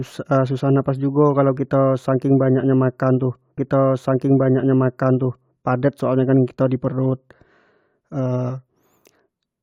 sesak nafas jugo, saking banyak nyo kito makan tu, padat soal nyo kan kito di perut,